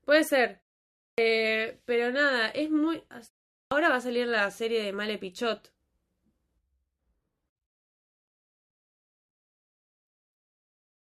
Puede ser. Eh, pero nada, es muy. as- Ahora va a salir la serie de Male Pichot.